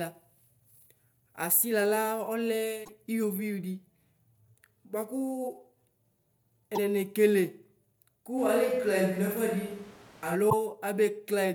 asilala ɔlɛ iwoviʋ di, bʋakʋ ɛnayi yekele bʋakʋ aleklayidʋ nɛfʋɛdi alo abeklayɛ